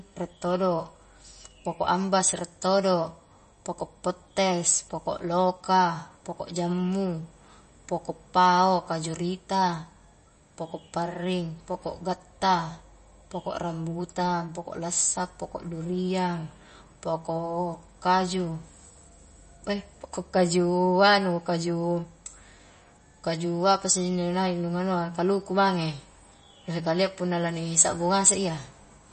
rie todo, pokok ambas rie todo, pokok pettes, pokok loka, pokok jammu, pokok pao, kaju rita, pokok parring, pokok gatta, pokok rambutan, pokok lassa, pokok duriang, pokok kaju, we pokok kaju anu kaju kaju apa isse naik nu nganua, kaluku mange, lohe kalia punna lani sabbu ngase iya.